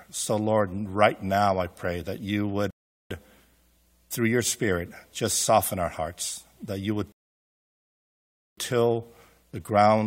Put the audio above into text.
So, Lord, right now I pray that you would, through your Spirit, just soften our hearts, that you would till the ground